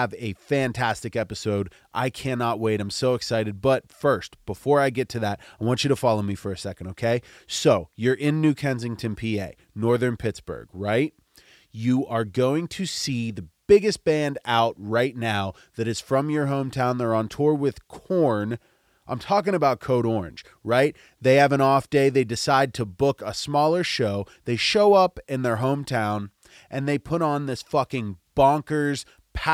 a fantastic episode. I cannot wait. I'm so excited. But first, before I get to that, I want you to follow me for a second, okay? So, you're in New Kensington, PA, northern Pittsburgh, right? You are going to see the biggest band out right now that is from your hometown. They're on tour with Korn I'm talking about Code Orange, right? They have an off day. They decide to book a smaller show. They show up in their hometown and they put on this fucking bonkers,